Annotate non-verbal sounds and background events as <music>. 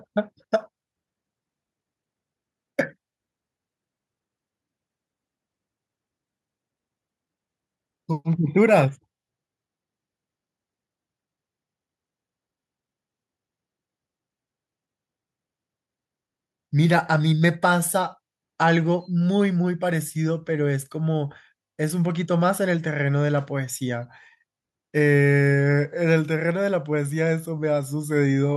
<laughs> Futuras. Mira, a mí me pasa algo muy, muy parecido, pero es como, es un poquito más en el terreno de la poesía. Eh, en el terreno de la poesía eso me ha sucedido